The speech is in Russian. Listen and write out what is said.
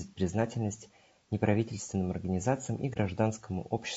признательность неправительственным организациям и гражданскому обществу